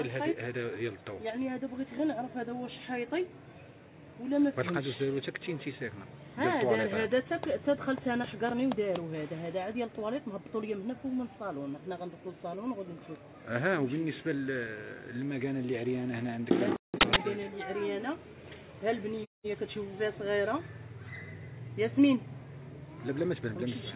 هذا ديال الضوء يعني هذا بغيت غير نعرف هذا واش حيطي ولا ما فهمتش القضيه دابا تكتي انت ساكنه هذا هذا تك... تدخلت انا حقرني وداروا هذا هذا عادي ديال الطواليط مهبطوا لي من هنا فوق من الصالون حنا غندخلوا الصالون وغادي نشوف اها وبالنسبه للمكانه اللي عريانه هنا عندك المكانه اللي عريانه ها البنيه كتشوفوا فيها صغيره ياسمين لا بلا ما تبان بلا ما